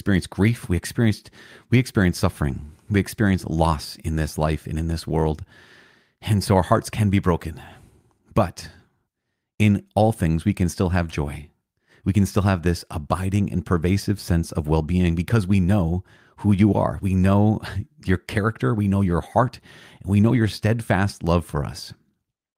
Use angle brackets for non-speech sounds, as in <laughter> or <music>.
experience grief. We experienced, we experience suffering. We experience loss in this life and in this world. And so our hearts can be broken. But in all things, we can still have joy we can still have this abiding and pervasive sense of well being because we know who you are. We know <laughs> your character, we know your heart, and we know your steadfast love for us.